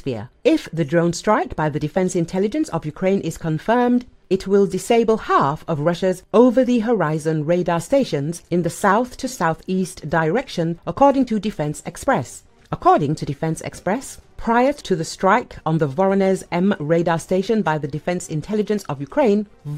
If the drone strike by the defense intelligence of Ukraine is confirmed, it will disable half of Russia's over the horizon radar stations in the south to southeast direction, according to Defense Express. According to Defense Express, Prior to the strike on the Voronezh M radar station by the Defense Intelligence of Ukraine,